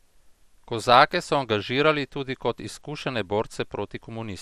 Kozake so angažirali tudi kot izkušene borce proti komunistom.